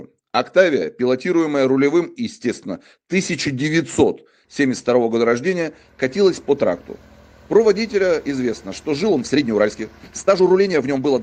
Октавия, пилотируемая рулевым, естественно, 1972 -го года рождения, катилась по тракту. Про водителя известно, что жил он в Среднеуральске. Стажу руления в нем было